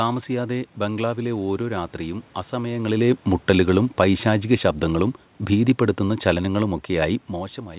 താമസിയാതെ, ബംഗ്ലാവിലെ ഓരോ രാത്രിയും അസമയങ്ങളിലെ മുട്ടലുകളും പൈശാചിക ശബ്ദങ്ങളും ഭീതിപ്പെടുത്തുന്ന ചലനങ്ങളുമൊക്കെയായി മോശമായി